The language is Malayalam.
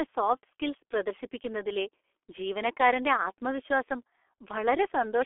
സോഫ്റ്റ് സ്കില്‍സ് പ്രദർശിപ്പിക്കുന്നതിലെ ജീവനക്കാരന്‍റെ ആത്മവിശ്വാസം വളരെ